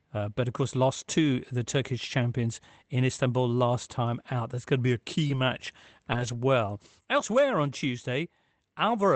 Uh, but of course, lost to the Turkish champions in Istanbul last time out. That's going to be a key match as well. Elsewhere on Tuesday, Alvaro,